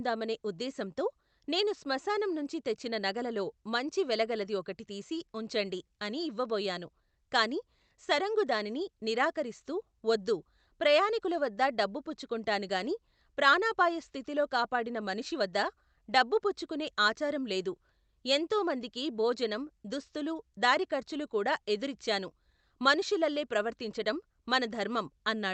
చేసుకుందామనే ఉద్దేశంతో, నేను స్మశానంనుంచి తెచ్చిన నగలలో మంచి వెలగలది ఒకటి తీసి ఉంచండి అని ఇవ్వబోయాను కాని, సరంగు దానిని, నిరాకరిస్తూ వద్దు, ప్రయాణీకులవద్ద డబ్బు పుచ్చుకుంటాను గాని, ప్రాణాపాయస్థితిలో కాపాడిన మనిషి వద్ద, డబ్బు పుచ్చుకునే ఆచారం లేదు, ఎంతోమందికి భోజనo, దుస్తూలు, దారి ఖర్చులు కూడా ఎదురిచ్చాను, మనుషులల్లే ప్రవర్తించటం మన ధర్మం, అన్నాడు.